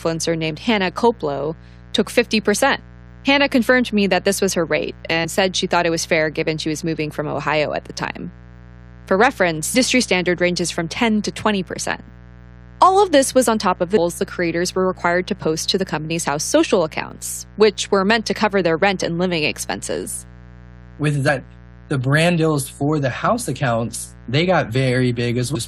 influencer named Hannah Coplow took 50%. Hannah confirmed to me that this was her rate and said she thought it was fair given she was moving from Ohio at the time. For reference, industry standard ranges from 10 to 20%. All of this was on top of the deliverables the creators were required to post to the company's house social accounts, which were meant to cover their rent and living expenses. With that, the brand deals for the house accounts they got very big as just